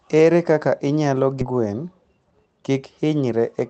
Ere kaka inyalo gwen kik hinyre e